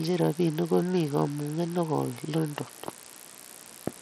robinik komi kamungset nekoi London